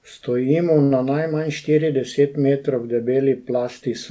Stojimo na najmanj štirideset metrov debeli plasti soli.